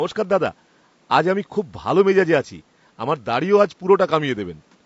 নমস্কার দাদা। আজ আমি খুব ভালো মেজাজে আছি। আমার দাড়িও আজ পুরোটা কামিয়ে দেবেন।